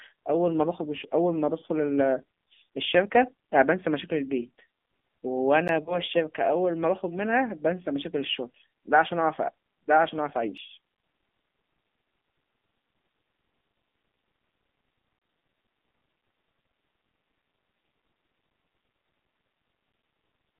اول ما بخرج مش- اول ما بدخل ال- الشركه يعني بنسى مشاكل البيت وانا جوه الشركه اول ما بخرج منها بنسى مشاكل الشغل ده عشان اعرف ده عشان اعرف اعيش